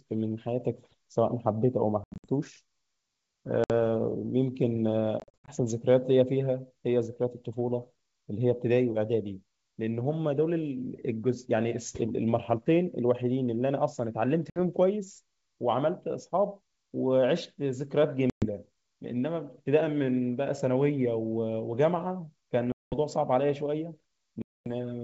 من حياتك سواء حبيت أو ما حبيتوش آه، يمكن آه، احسن ذكريات ليا فيها هي ذكريات الطفوله اللي هي ابتدائي واعدادي لان هم دول ال- الجزء يعني الس- المرحلتين الوحيدين اللي انا اصلا اتعلمت فيهم كويس وعملت اصحاب وعشت ذكريات جميله انما ابتداء من بقى ثانويه و- وجامعه كان الموضوع صعب عليا شويه